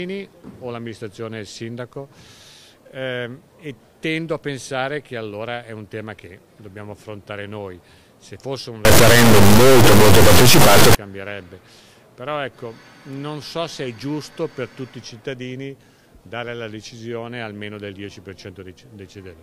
o l'amministrazione e il sindaco eh, e tendo a pensare che allora è un tema che dobbiamo affrontare noi. Se fosse un referendum molto molto partecipato cambierebbe. Però ecco, non so se è giusto per tutti i cittadini dare la decisione almeno del 10% dei cittadini.